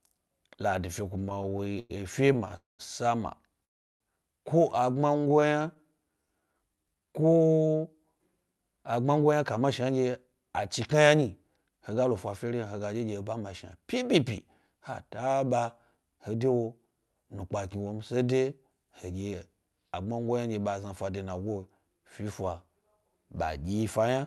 Ladi fe kuma woyide masama ko a gbmango yna kongbmango yna kamanɗye achikna yna nyi he ga lo fa ferihna he ga ɗye-ɗye eba mashna pipipi, ha taba hede wo, nupkakri wo m. se de he ɗye agbmangi yna nɗye ba zna fa de nago fi efa ba dyi fa yna,